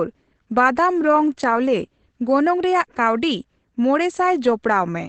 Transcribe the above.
ᱵᱟᱫᱟᱢ ᱨᱚᱝ ᱪᱟᱣᱞᱮ ᱜᱚᱱᱚᱝ ᱨᱮᱭᱟᱜ ᱠᱟᱹᱣᱰᱤ ᱕00 ᱡᱚᱯᱚᱲᱟᱣᱢᱮ